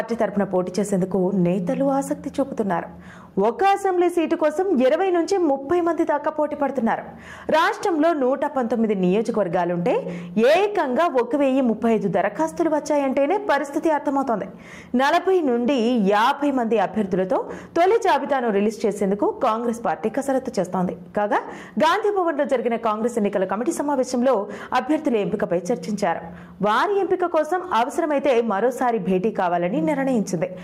party తరఫున పోటీ చేసేందుకు నేతలు ఆసక్తి చూపుతున్నారు ఒక అసెంబ్లీ సీటు కోసం ఇరవై నుంచి ముప్పై మంది దాకా పోటీ పడుతున్నారు రాష్ట్రంలో నూట పంతొమ్మిది నియోజకవర్గాలుంటే ఏకంగా ఒక వెయ్యి ముప్పై ఐదు దరఖాస్తులు వచ్చాయంటేనే పరిస్థితి అర్థమవుతోంది నలభై నుండి యాభై మంది అభ్యర్థులతో తొలి జాబితాను రిలీజ్ చేసేందుకు కాంగ్రెస్ పార్టీ కసరత్తు చేస్తోంది కాగా భవన్లో జరిగిన కాంగ్రెస్ ఎన్నికల కమిటీ సమావేశంలో అభ్యర్థుల ఎంపికపై చర్చించారు వారి ఎంపిక కోసం అవసరమైతే మరోసారి భేటీ కావాలని నిర్ణయించింది